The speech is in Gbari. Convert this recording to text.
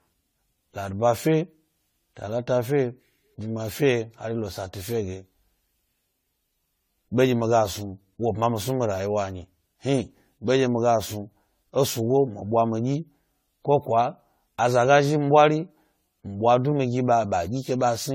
larba fe, talata fe, inuma fe, lari lo sati fe ge. ɓe nɗye mi ga snu wo bma, mi snu e mi royiwa nyi hni, ɓenɗye mi ga snu esugo mi ɓwa midyi, ko kwa aza ga zhi mi bwari, mi bwa dumi gib a ba dyi ke bas nu